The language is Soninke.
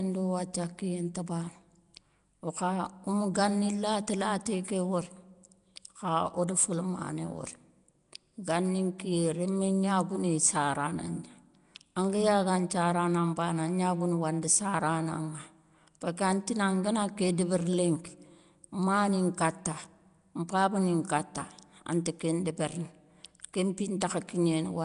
ndo wathia kiyé nta bana. Okha oma gani laté laté ké wori, kha oda folamané wori, gani nkiyé, rémé gnagouni sarana gna, anga yagou an nthiarana bané an gnagounou wandi sarana ŋa parkeu antina ngana ké débéri linki, ma ni nkata, mpaba ni nkata, anti kén ndérini, kén mpi takha kignéné,